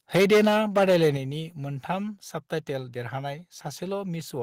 हैडेनआ बादायलायनायनि मोनथाम साबटाइटेल देरहानाय सासेल' मिस